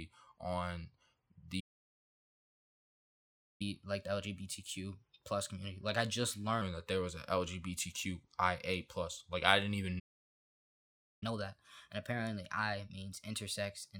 on the like the LGBTQ plus community. Like I just learned that there was an LGBTQIA plus. Like I didn't even know that. And apparently I means intersex and